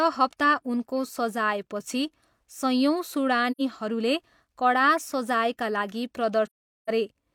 हप्ता उनको सजायपछि, सयौँ सुडानीहरूले कडा सजायका लागि प्रदर्शन गरे,